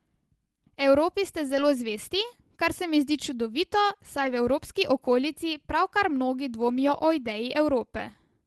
Evropi ste zelo zvesti, kar se mi zdi čudovito, saj v evropski okolici pravkar mnogi dvomijo o ideji Evrope.